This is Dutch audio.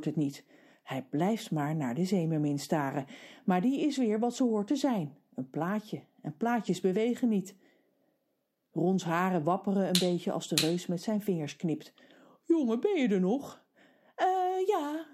het niet. Hij blijft maar naar de zeemermin staren, maar die is weer wat ze hoort te zijn: een plaatje. En plaatjes bewegen niet. Rons haren wapperen een beetje als de reus met zijn vingers knipt. Jongen, ben je er nog? Eh, ja,